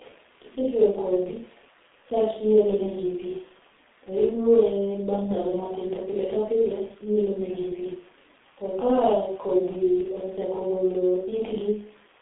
kisechuoyo kodhi chakiolonegi pii to iwee bang' ndalo matin to pile ka pile iolonegi pii, to ka kodhi osechakogolo itgi,